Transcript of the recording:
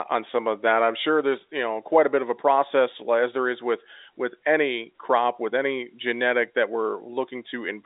on, some of that. I'm sure there's you know quite a bit of a process as there is with with any crop, with any genetic that we're looking to